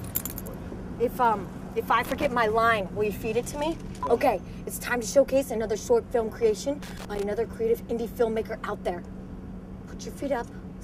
If um, if I forget my line, will you feed it to me? Okay, it's time to showcase another short film creation by another creative indie filmmaker out there. Put your feet up,